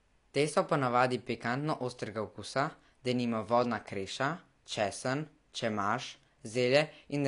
Te so ponavadi pikantno ostrega okusa, denimo vodna kreša, česen, čemaž, zelje in